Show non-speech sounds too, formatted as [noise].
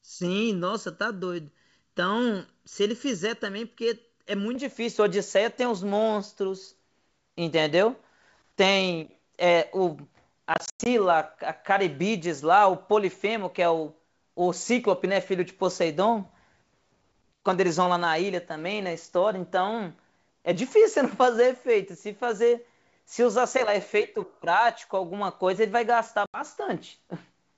Sim, nossa, tá doido. Então, se ele fizer também, porque é muito difícil. Odisseia tem os monstros, entendeu? Tem é, o, a Scylla, a Caribides lá, o Polifemo, que é o, o Cíclope, né, filho de Poseidon. quando eles vão lá na ilha também, na história. Então, é difícil [laughs] você não fazer efeito. Se fazer, se usar, sei lá, efeito prático, alguma coisa, ele vai gastar bastante,